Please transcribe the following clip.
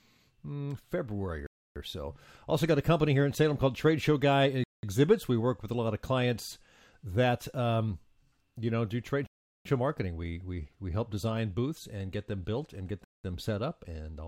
Mm, February or so. Also, got a company here in Salem called Trade Show Guy Exhibits. We work with a lot of clients that um, you know do trade show marketing. We we we help design booths and get them built and get them set up and all